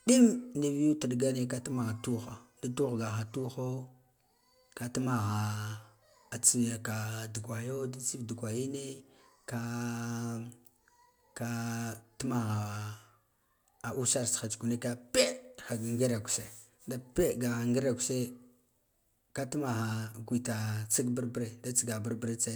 ɗim niv gu talgane ka tuna tugha da tuhgaha tuho ka tumagha tsiya ka duge aya da tsiif dugwayine ka ka tugha usar tsugune ka ɓee niha ngir da ɓeegaha ngir kuse ka tugnagha ngweda tsila barbure da tsigaha tse